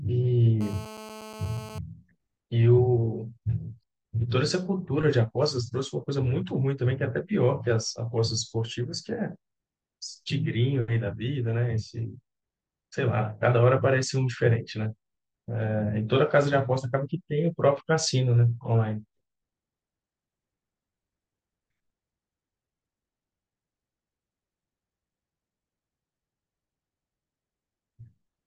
E, e o E toda essa cultura de apostas trouxe uma coisa muito ruim também, que é até pior que as apostas esportivas, que é esse tigrinho aí da vida, né? Esse, sei lá, cada hora aparece um diferente, né? É, E toda casa de aposta acaba que tem o próprio cassino, né? Online.